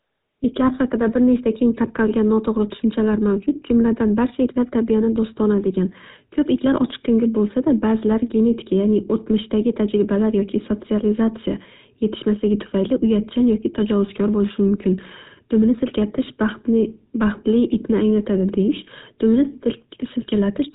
Itlar haqida bir nechta keng tarqalgan noto'g'ri tushunchalar mavjud. Jumladan barcha itlar tabiatan do'stona degan. Ko'p itlar ochiq ko'ngil bo'lsada bazilari genetika yani o'tmishdagi tajribalar yoki sotsiolizatsiya yetishmasligi tufayi uyatchang yoki tajovuzkor bo'lishi mumkin. Dumini silkatish baxtli itni anglatadi deyish dumini silkalatish